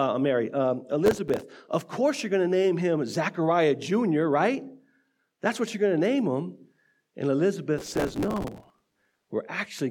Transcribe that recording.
uh, Mary, um, Elizabeth, of course you're going to name him Zachariah Jr., right? That's what you're going to name him. And Elizabeth says, no, we're actually